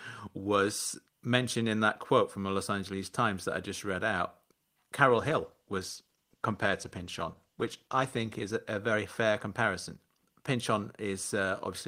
was mentioned in that quote from the Los Angeles Times that I just read out. Carol Hill was compared to Pynchon which I think is a, a very fair comparison. Pynchon is uh, obviously